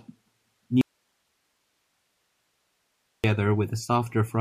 New together with a softer front